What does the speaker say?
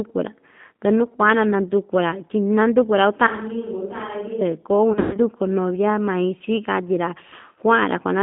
ta nuu kuaꞌa‑ra nanduku‑ra tyi nanduku‑ra uu taꞌan ñiyɨvɨ utaꞌan rayɨɨ koꞌo kunanduku novia main chii katyi‑ra kuaꞌa‑ra